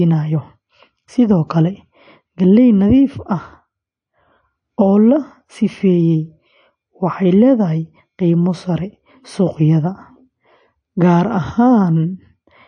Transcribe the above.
Sidoo kale, galley nadiif ah oo la sifeeyey waxay leedahay qiimo sare suuqyada, gaar ahaan